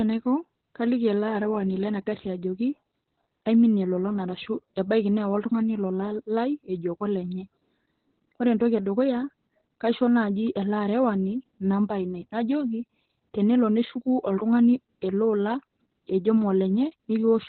enaiko, kaliki ele arewani lenagarri ajoki, aiminie lolan arashu ebaiki neewa oltung'ani olola lai, ejo kolenye. Ore entoki edukuya, kaisho naji ele arewani inamba ainei. Najoki, tenelo neshuku oltung'ani eloola ejo molenye, nikiwoshoki